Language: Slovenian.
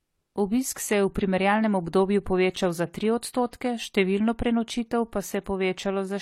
Obisk se je v primerjalnem obdobju povečal za tri odstotke, številno prenočitev pa se je povečalo za